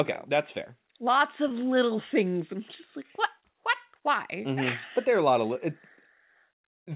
okay about. that's fair lots of little things i'm just like what what why mm-hmm. but there are a lot of li-